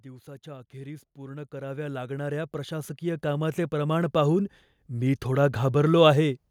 दिवसाच्या अखेरीस पूर्ण कराव्या लागणाऱ्या प्रशासकीय कामाचे प्रमाण पाहून मी थोडा घाबरलो आहे.